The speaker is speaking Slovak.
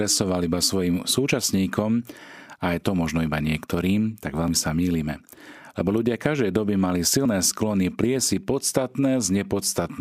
adresoval iba svojim súčasníkom, a je to možno iba niektorým, tak veľmi sa mýlime. Lebo ľudia každej doby mali silné sklony pliesi podstatné s nepodstatným